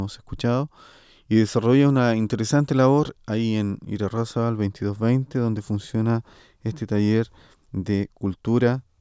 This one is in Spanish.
hemos escuchado y desarrolla una interesante labor ahí en Irarraza 2220, donde funciona este taller de cultura